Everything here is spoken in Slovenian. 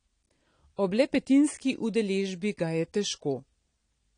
Ob le petinski udeležbi ga je težko.